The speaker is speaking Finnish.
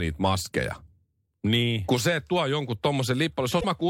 niitä maskeja. Niin. Kun se, tuo jonkun tuommoisen lippalle. Se on sama kuin